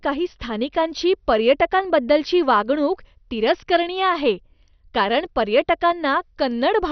काही स्थानिकांची पर्यटकांबद्दलची वागणूक तिरस्करणीय आहे, कारण पर्यटकांना कन्नड